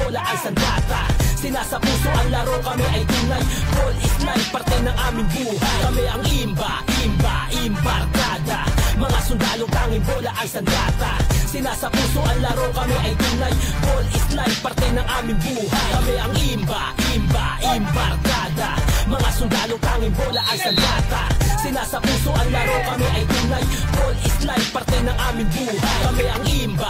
bola ang sandata Sinasa puso ang laro kami ay tunay Ball is life, parte ng aming buhay Kami ang imba, imba, imbarkada Mga sundalo tanging bola ang sandata Sinasa puso ang laro kami ay tunay Ball is life, parte ng aming buhay Kami ang imba, imba, imbarkada Mga sundalong tanging bola ay sandata Sinasa puso ang laro kami ay tunay Ball is life, parte ng aming buhay Kami ang imba,